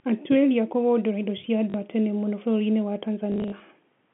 Atuĩria kũgundũra indo cia andũ a tene mũno bũrũri-inĩ wa Tanzania